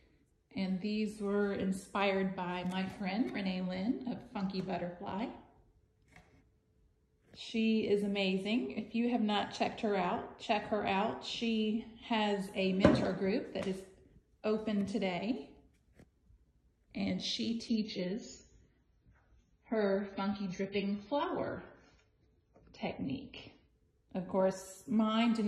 And these were inspired by my friend, Renee Lynn of Funky Butterfly. She is amazing. If you have not checked her out, check her out. She has a mentor group that is open today. And she teaches her funky dripping flower technique. Of course, mine did